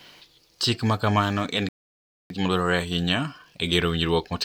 Chik ma kamano en gima dwarore ahinya e gero winjruok